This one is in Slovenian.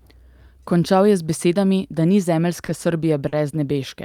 Končal je z besedami, da ni zemeljske Srbije brez nebeške.